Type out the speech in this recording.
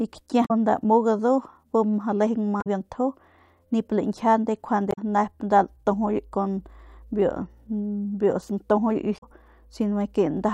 Y kakijau kun nda mu gadu bi lejeng biu nju nip lañjiande njuande nep nda latujuly kun kun biu santujuly si me ke ndaja